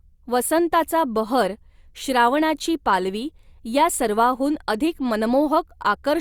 वसंताचा बहर, श्रावणाची पालवी या सर्वाहुन अधिक मनमोहक